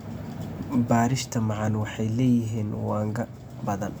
Bariishta macaan waxay leeyihiin wanga badan.